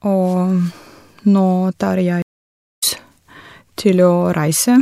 Og nå tar jeg til å reise.